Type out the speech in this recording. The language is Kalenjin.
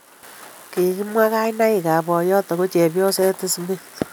Kigimwa kainaikab boiyot ago chepyoset Smith